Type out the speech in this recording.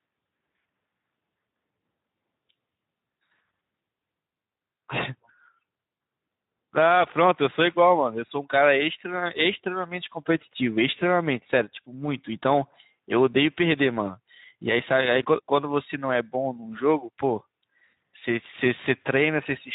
Ah, pronto, eu sou igual, mano. Eu sou um cara extra, extremamente competitivo, extremamente, sério, tipo, muito. Então, eu odeio perder, mano. E aí, sabe, aí qu- quando você não é bom num jogo, pô, você você- você treina, você se